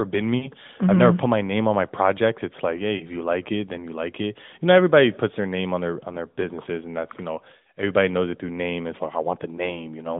been me. Mm-hmm. I've never mm-hmm. put my name on my projects. It's like, hey, if you like it, then you like it. You know, everybody puts their name on their on their businesses, and that's you know everybody knows it through name. It's like I want the name, you know,